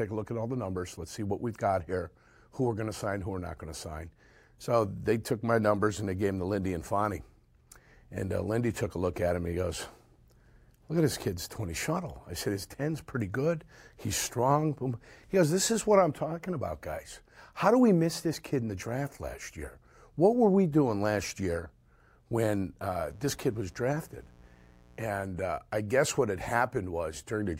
take a look at all the numbers. Let's see what we've got here, who we're going to sign, who we're not going to sign. So they took my numbers and they gave them to Lindy and Fonny. And uh, Lindy took a look at him and he goes, look at this kid's 20 shuttle. I said, his 10's pretty good. He's strong. Boom. He goes, this is what I'm talking about, guys. How do we miss this kid in the draft last year? What were we doing last year when uh, this kid was drafted. And uh, I guess what had happened was during the